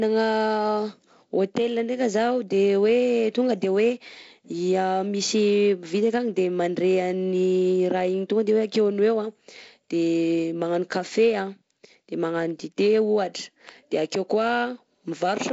managna hôtely ndreka zaho de hoe tonga de hoe i a misy mpividy akagny de mandre an'ny raha igny tonga de hoe akeo ny eo an: de magnano kafe, de magnano dité ohatra, de akeo koà mivarotra